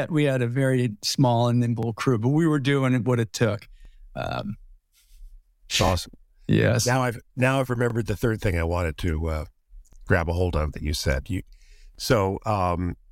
had, we had a very small and nimble crew, but we were doing what it took. Um, awesome. Yes. Now I've now I've remembered the third thing I wanted to uh, grab a hold of that you said. You so um,